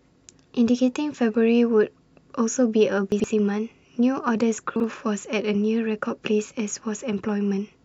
indicating February would also be A busy month new orders growth was at A near record pace as was employment